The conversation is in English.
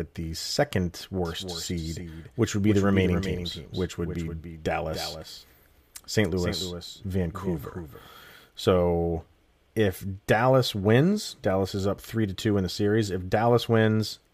with the second worst seed, which would be the remaining teams, which would be Dallas, St. Louis, Vancouver. So if Dallas wins, Dallas is up 3 to 2 in the series. If Dallas wins